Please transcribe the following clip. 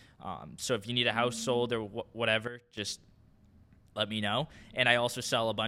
Um, so if you need a house sold or wh- whatever, just let me know. And I also sell a bunch